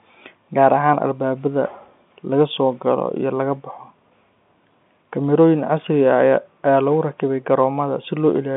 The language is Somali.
gaar ahaan albaabbada laga soo galo iyo laga baxo. Kaamirooyin casri ah ayaa lagu rakibay garoomada si loo ilaaliyo